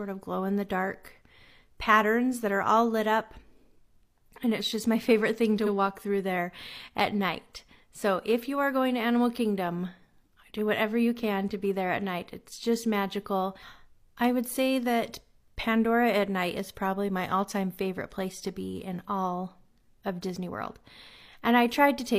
of glow in the dark patterns that are all lit up. And it's just my favorite thing to walk through there at night. So if you are going to Animal Kingdom, do whatever you can to be there at night. It's just magical. I would say that Pandora at night is probably my all time favorite place to be in all of Disney World. And I tried to take